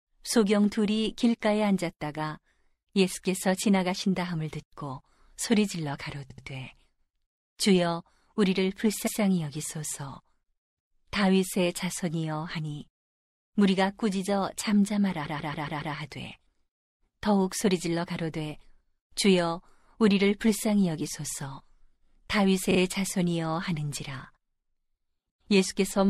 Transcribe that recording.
소경 둘이 길가에 앉았다가 예수께서 지나가신다 함을 듣고 소리질러 가로되 주여 우리를 불쌍히 여기소서 다윗의 자손이여 하니 무리가 꾸짖어 잠잠하라 하되 더욱 소리질러 가로되 주여 우리를 불쌍히 여기소서 다윗의 자손이여 하는지라 예수께서